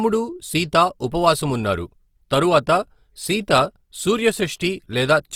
రాముడు, సీత ఉపవాసం ఉన్నారు, తరువాత సీత సూర్య షష్ఠీ లేదా